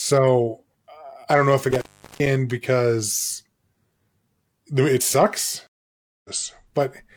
So I don't know if it canned because it sucks. knows? But